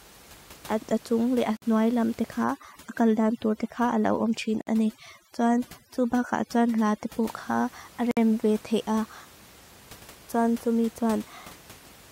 atatung le anuay lam te khan. Akal dan tur te khan ala om trina ni. Tuan, tuba kha tuan la te puka. Arim ve te a. Tuan, tumituan.